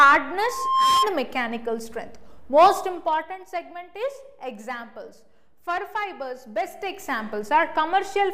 hardness and mechanical strength. Most important segment is examples. Fur fibers, best examples are commercial